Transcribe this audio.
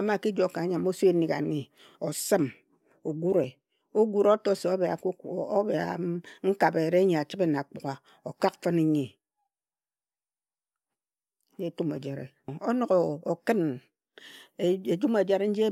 ama a ki joe ka nyam oso enigani, osim, ogure. Ogure, oto se obhea koko o, obhea m nkab eyire nyi achibhe na akpugha okak fine nyi na etun ejire. Onog okhin e ejum ejire nji